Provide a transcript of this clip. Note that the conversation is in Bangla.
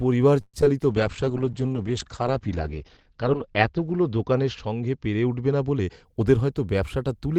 পরিবার চালিত ব্যবসাগুলোর জন্য বেশ খারাপই লাগে, কারণ এতগুলো দোকানের সঙ্গে পেরে উঠবে না বলে ওদের হয়তো ব্যবসাটা তুলেই